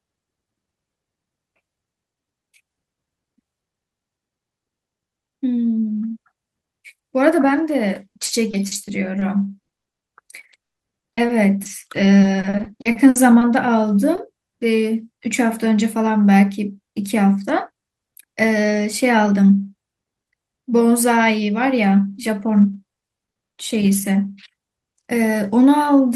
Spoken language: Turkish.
Hmm. Bu arada ben de çiçek yetiştiriyorum. Evet, e, yakın zamanda aldım. Bir, üç hafta önce falan belki iki hafta e, şey aldım. Bonsai var ya Japon şeyisi. E, onu